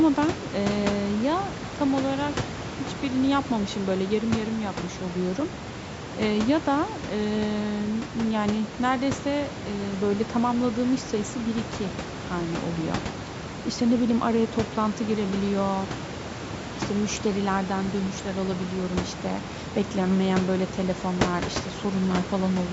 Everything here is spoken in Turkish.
Ama ben e, ya tam olarak hiçbirini yapmamışım böyle yarım yarım yapmış oluyorum. E, ya da e, yani neredeyse e, böyle tamamladığım iş sayısı bir iki tane oluyor. İşte ne bileyim araya toplantı girebiliyor. İşte müşterilerden dönüşler alabiliyorum işte beklenmeyen böyle telefonlar işte sorunlar falan